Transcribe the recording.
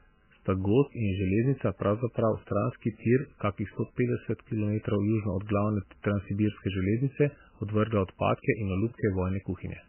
sta gozd in železnica, pravzaprav stranski tir kakih sto petdeset kilometrov južno od glavne transsibirske železnice, odvrgla odpadke in olupke vojne kuhinje.